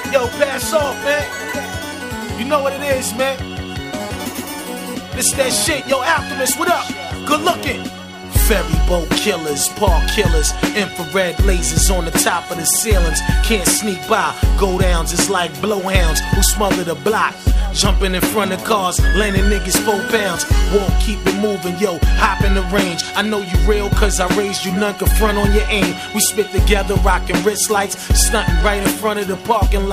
yo, pass off, man. You know what it is, man. This that shit, yo, Alchemist, what up? Good looking. Ferry boat killers, park killers, infrared lasers on the top of the ceilings. Can't sneak by. Go downs is like blowhounds who smother the block. Jumping in front of cars, landing niggas four pounds. Walk, keep it moving, yo. Hop in the range. I know you real, cause I raised you none confront on your aim. We spit together, rocking wrist lights, stunting right in front of the parking